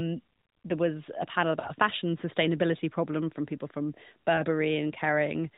there was a panel about fashion sustainability problem from people from Burberry and Kering.